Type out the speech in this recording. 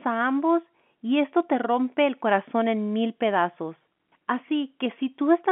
a ambos y esto te rompe el corazón en mil pedazos. Así que si tú estás